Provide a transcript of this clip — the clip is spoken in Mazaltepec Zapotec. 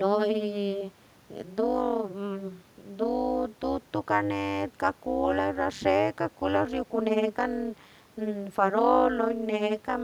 loi do do do kane lakula xax xe ka kula konekan farol no ine nekan